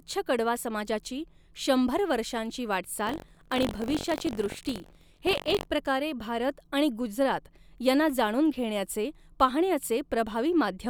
कच्छ कड़वा समाजाची शंभर वर्षांची वाटचाल आणि भविष्याची दृष्टी, हे एक प्रकारे भारत आणि गुजरात यांना जाणून घेण्याचे, पाहण्याचे प्रभावी माध्यम